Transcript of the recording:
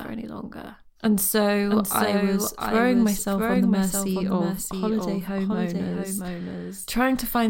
for any longer. And so I was throwing myself on the mercy of holiday homeowners,